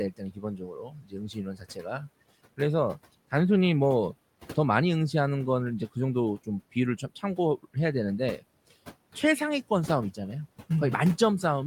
일단은 기본적으로 이제 응시 인원 자체가 그래서 단순히 뭐 더 많이 응시하는 거는 이제 그 정도 좀 비율을 좀 참고해야 되는데 최상위권 싸움 있잖아요. 거의 음. 만점 싸움은